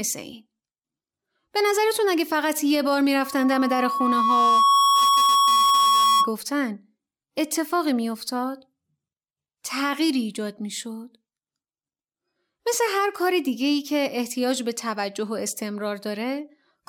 مثل این. به نظرتون اگه فقط یه بار میرفتن دم در خونه ها و از کتابخونه سیار میگفتن اتفاقی میافتاد؟ تغییری ایجاد میشد؟ مثل هر کار دیگه ای که احتیاج به توجه و استمرار داره